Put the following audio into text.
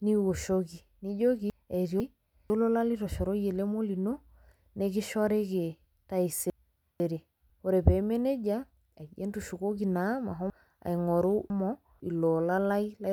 niwoshoki nijoki etii olola litoshoroyie lemeolino nekishoriki taisere. Ore peemeneija ai entushukoki naa mashomo aing'oru iloola lai